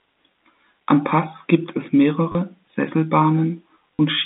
Am Pass gibt es mehrere Sesselbahnen und